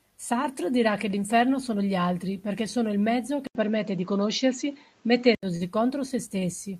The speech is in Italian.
Sartre dirà che l'inferno sono gli altri perché sono il mezzo che permette di conoscersi mettendosi contro sé stessi.